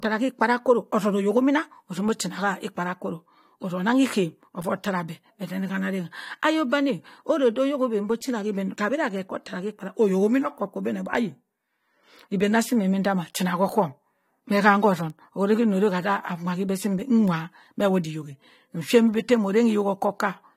ottokh oyok minna ochina ki apara akoro osu onnan ikam ofa ottara be, be azumi ma arrang ayok bani aru oyok obenbi ochina ki i ba ma ka ira ke ottara ki ottara oyok mimi okaka obenbi ayi iba sa iben bi enda ma china ko ohohom akam ka azum owuri ki wuri bi si nwa meh wo da oyoka apham bi ta mo ranng ida okko ka